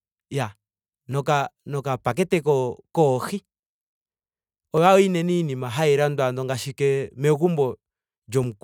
iyaa nokapateke ko- koohi. oyo ashike unene iinima hayi landwa ando ngaashi ke- megumbo